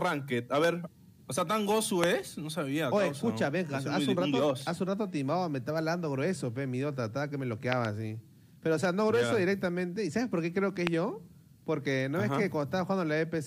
ranked. A ver, o sea, tan gozo es, no sabía. Oye, escucha, venga, hace, un rato, hace un rato me estaba hablando grueso, pe, mi dota, estaba que me bloqueaba así. Pero, o sea, no grueso directamente. ¿Y sabes por qué creo que es yo? Porque no es que cuando estaba jugando en la